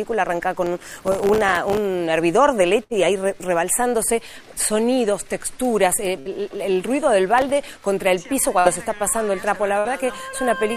película arrancada con un hervidor de leche y ahí rebalsándose sonidos, texturas, eh, el, ruido del balde contra el piso cuando se está pasando el trapo. La verdad que es una